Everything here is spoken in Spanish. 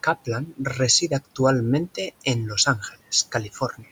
Kaplan reside actualmente en Los Ángeles, California.